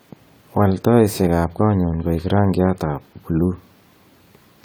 wal taisyek ab konyun koik rangiatab buluu